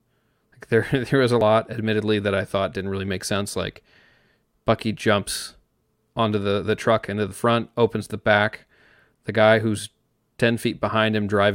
like there there was a lot, admittedly, that I thought didn't really make sense. Like Bucky jumps onto the, the truck, into the front, opens the back. The guy who's 10 feet behind him driving